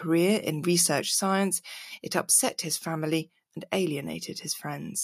career in research science, it upset his family and alienated his friends.